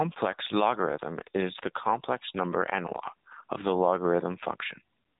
complex logarithm is the complex number analogue of the logarithm function.